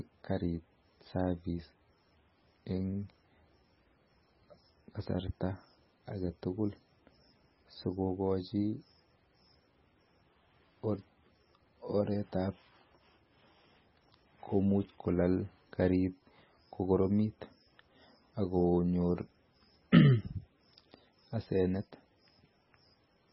karit service eng kasarta age tugul ak ko nyoor asenet